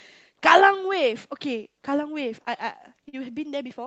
Kallang Wave okay Kallang Wave I I you've been before